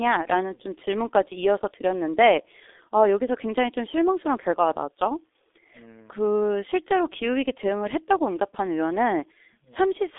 하겠냐라는 좀 질문까지 이어서 드렸는데 어, 여기서 굉장히 좀 실망스러운 결과가 나왔죠. 그 실제로 기후 위기 대응을 했다고 응답한 의원은